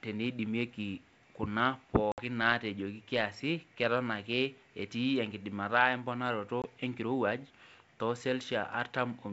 teneidimieki kuna pookin naatejoki kiasi keton ake enkidimata emponaroto enkirowuaj too selshia artam